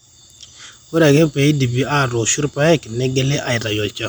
ore ake pee eidipi aatooshu irpaek negeli aaitau olchafu